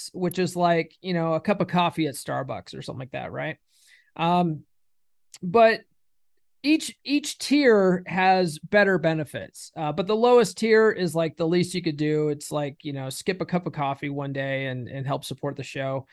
which is like, you know, a cup of coffee at Starbucks or something like that, right? Um, but each each tier has better benefits. Uh, but the lowest tier is like the least you could do. It's like, you know, skip a cup of coffee one day and and help support the show.